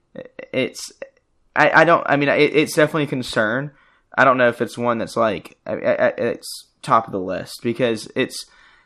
it's I, I don't. I mean, it, it's definitely a concern. I don't know if it's one that's like I, I, it's top of the list because it's